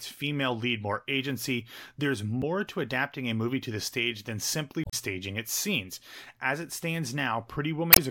female lead more agency, there's more to adapting a movie to the stage than simply restaging its scenes. As it stands now, Pretty Woman Musical